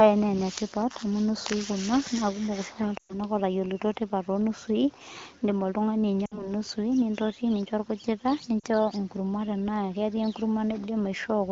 nenetipat, amu nusui kuna, na kumok oshi taata iltung'anak otayioloito tipat onusui, idim oltung'ani ainyang'u nusui nintoti nincho orkujita, nincho enkurma tenaa ketii enkurma nidim aishoo